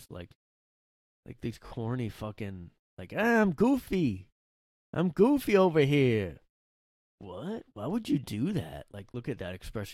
like, like these corny fucking like ah, I'm goofy. I'm goofy over here what? Why would you do that? Like, look at that expression.